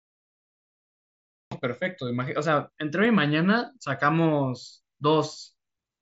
vamos perfecto. imagi- o sea, entre hoy y mañana sacamos dos,